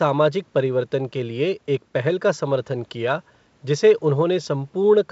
सामाजिक परिवर्तन के लिए एक पहल का समर्थन किया जिसे उन्होंने संपूर्ण